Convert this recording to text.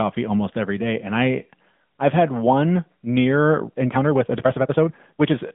coffee almost every day, and I I've had one near encounter with a depressive episode, which is